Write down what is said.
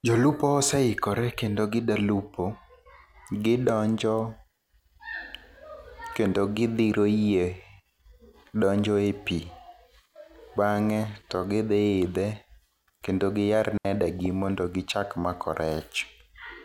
Jolupo oseikore kendo gidwa lupo, gidonjo kendo gidhiro yie donjo e pi, bangé to gidhi idhe kendo giyar nede go mondo gichak mako rech.